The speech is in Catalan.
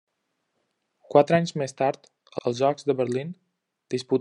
Quatre anys més tard, als Jocs de Berlín, disputà